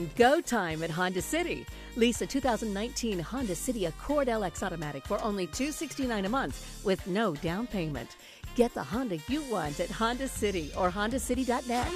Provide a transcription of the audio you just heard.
and go time at Honda City. Lease a 2019 Honda City Accord LX Automatic for only $269 a month with no down payment. Get the Honda you want at Honda City or HondaCity.net.